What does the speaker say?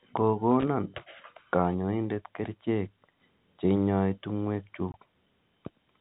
Kokonon kanyoindet kerichek che inyai tung'wek chuk